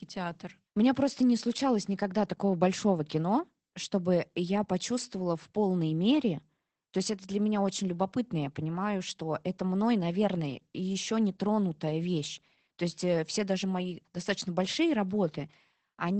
театр. У меня просто не случалось никогда такого большого кино, чтобы я почувствовала в полной мере. То есть это для меня очень любопытно. Я понимаю, что это мной, наверное, еще не тронутая вещь. То есть э, все даже мои достаточно большие работы, они